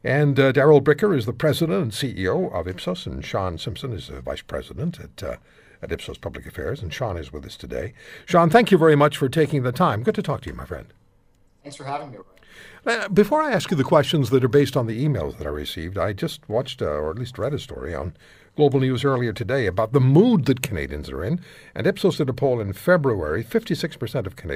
And uh, Darrell Bricker is the president and CEO of Ipsos, and Sean Simpson is the vice president at uh, at Ipsos Public Affairs, and Sean is with us today. Sean, thank you very much for taking the time. Good to talk to you, my friend. Thanks for having me. Uh, before I ask you the questions that are based on the emails that I received, I just watched, uh, or at least read a story on Global News earlier today about the mood that Canadians are in. And Ipsos did a poll in February 56% of